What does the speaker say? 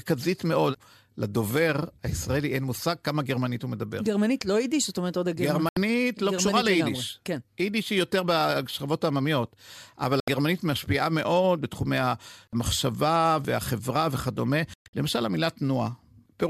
מרכזית מאוד. לדובר הישראלי אין מושג כמה גרמנית הוא מדבר. גרמנית לא יידיש, זאת אומרת עוד הגרמנית. גרמנית לא קשורה ליידיש. כן. יידיש היא יותר בשכבות העממיות, אבל הגרמנית משפיעה מאוד בתחומי המחשבה והחברה וכדומה. למשל המילה תנועה,